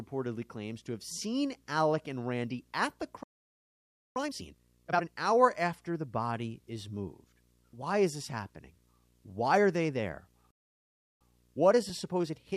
reportedly claims to have seen Alec and Randy at the crime scene about an hour after the body is moved. Why is this happening? Why are they there? What does the supposed hit